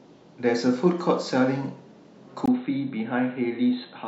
There IS A Food Court Selling Kulfi behind Hayley's